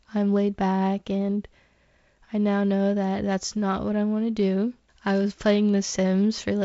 I'm laid back and I now know that that's not what I want to do. I was playing The Sims for